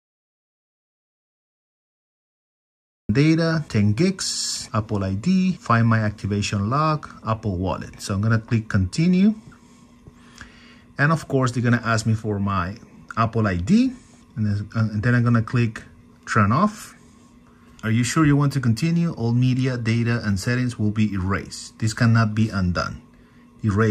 and data, 10 gigs, Apple ID, Find My Activation Lock, Apple Wallet. So I'm gonna click continue. And of course, they're gonna ask me for my Apple ID. And then I'm gonna click turn off are you sure you want to continue? All media, data, and settings will be erased. This cannot be undone. Erase